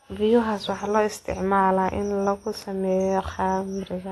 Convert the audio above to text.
Vihuyas waxaa loo isticmaalaa in lagu sameeyo khamriga.